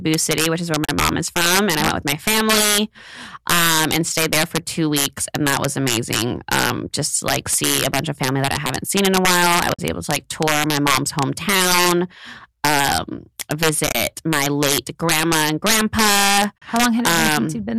Cebu City, which is where my mom is from, and I went mm. with my family um, and stayed there for two weeks. And that was amazing. Um, just to, like see a bunch of family that I haven't seen in a while. I was able to like tour my mom's hometown, um, visit my late grandma and grandpa. How long had it been since um, you've been